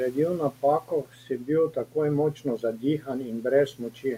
naredil napako, si bil takoj močno zadihan in brez moči.